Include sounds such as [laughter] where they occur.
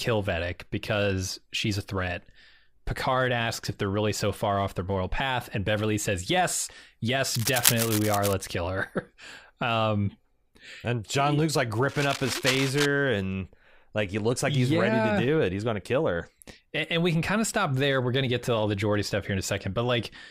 kill Vadic because she's a threat. Picard asks if they're really so far off their moral path, and Beverly says, "Yes, yes, definitely we are. Let's kill her." [laughs] um, and Jean-Luc's like gripping up his phaser and like he looks like he's yeah. ready to do it. He's going to kill her. And, and we can kind of stop there. We're going to get to all the Geordi stuff here in a second, but like